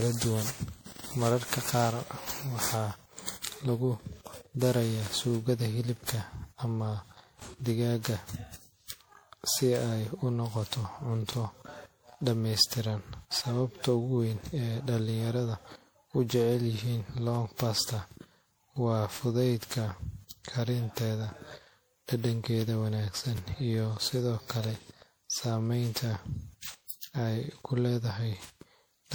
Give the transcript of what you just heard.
kala duwan, mararka qaarna waxaa lagu darayaa suugada hilibka ama digaagga si ay u noqoto cunto dhameystiran. Sababta ugu weyn ee dhallinyarada u jecel yihiin long pasta waa fudaydka karinteeda, dhadhankeeda wanaagsan, iyo sidoo kale saameynta ay ku leedahay